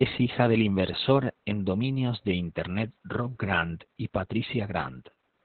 Es hija del inversor en dominios de Internet Rob Grant y de Patricia Grant.